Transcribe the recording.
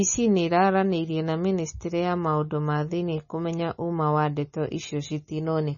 niiraaraneirie na ministri ya maundu ma thiinie kumenya umaa wa ndeto icio citinonekana